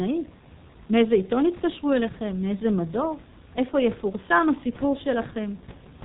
מאיזה עיתון התקשרו אליכם? מאיזה מדור? איפה יפורסם הסיפור שלכם?